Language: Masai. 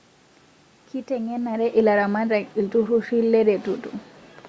Kitengenare ilaramatak iltururi leretoto